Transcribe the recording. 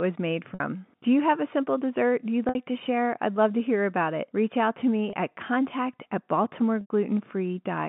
was made from. Do you have a simple dessert you'd like to share? I'd love to hear about it. Reach out to me at contact at baltimoreglutenfree.com.